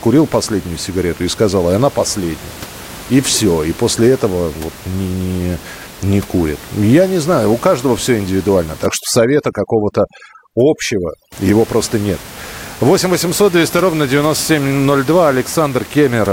закурил последнюю сигарету и сказал, и «А она последняя. И все. И после этого вот не, не, не курит. Я не знаю, у каждого все индивидуально. Так что совета какого-то общего его просто нет. 8 800 200 ровно 9702. Александр Кемеров.